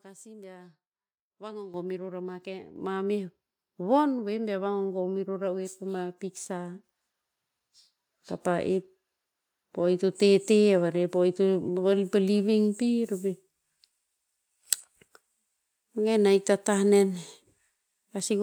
aka si bea vagogom i ror ama ke, ma meh von ve bear vagogom i ror ra'oer pama piksa. Kapa ep, po o ito te te a varer po o ito po living pir veh. I gen ahik ta tah nen. Pasi